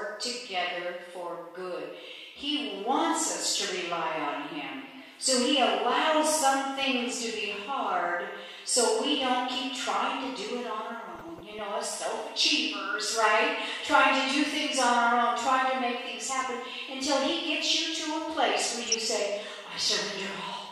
work together for good. He wants us to rely on him. So he allows some things to be hard so we don't keep trying to do it on our own you know, as self-achievers, right? Trying to do things on our own, trying to make things happen, until he gets you to a place where you say, I surrender all.